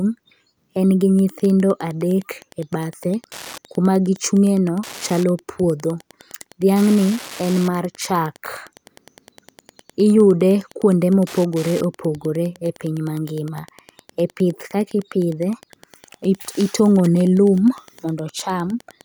en gi nyithindo adek ebathe, kuma gi chungeno chalo puodho. Dhiang'ni en mar chak, iyude kuonde mopogore opogore e piny ngima. Eptih kaka ipidhe, itong'o ne lum mondo ocham,